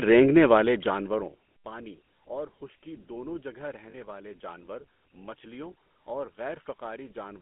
رینگنے والے جانوروں، پانی اور خشکی دونوں جگہ رہنے والے جانور، مچھلیوں اور غیر فقاری جانوروں